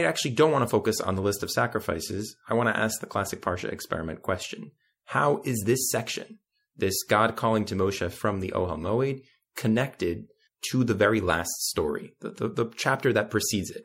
actually don't want to focus on the list of sacrifices. I want to ask the classic Parsha experiment question How is this section, this God calling to Moshe from the Ohel Moed, connected to the very last story, the, the, the, chapter that precedes it,